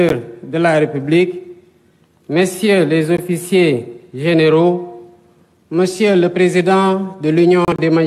de la République, Messieurs les officiers généraux, Monsieur le Président de l'Union des